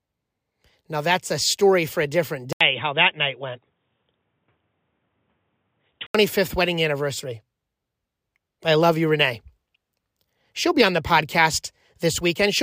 Now, that's a story for a different day, how that night went. 25th wedding anniversary. I love you, Renee. She'll be on the podcast this weekend. She'll